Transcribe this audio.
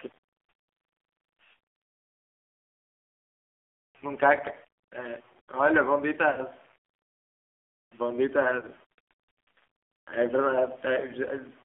que nunca há. ca- eh, olha, bom ditado. Bom ditado. É verdade. é, já-